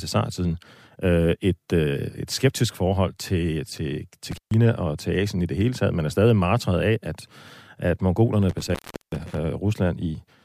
til sartiden, øh, et, øh, et skeptisk forhold til, til, til Kina og til Asien i det hele taget. Man er stadig martret af, at, at mongolerne øh, Rusland i